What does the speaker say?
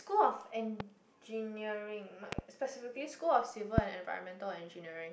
school of engineering might specifically school of civil and environmental engineering